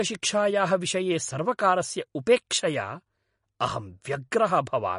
विषये सर्वकारस्य उपेक्षया अहं व्यग्रः भवामि।